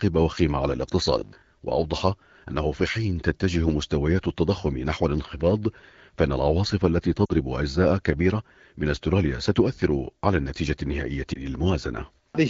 وخيمة على الاقتصاد وأوضح أنه في حين تتجه مستويات التضخم نحو الانخفاض فإن العواصف التي تضرب أجزاء كبيرة من استراليا ستؤثر على النتيجة النهائية للموازنة The